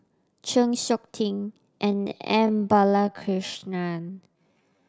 Chng Seok Tin and M Balakrishnan